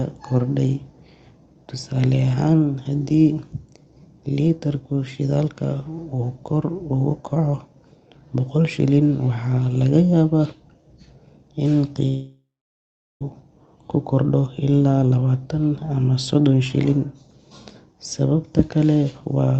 kordhay. Tusaale ahaan, haddii litirka shidaalka uu kor ugu kaco boqol shilin, waxa laga yaabaa in qiimaha ku kordho ilaa labaatan ama soddon shilin. Sababta kale waa